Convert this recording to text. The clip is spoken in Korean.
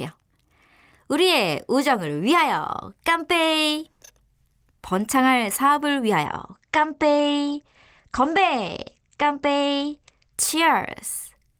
우리의 우정을 위하여 깜페이! 번창할 사업을 위하여 깜페이! 건배! 깜페이! Cheers!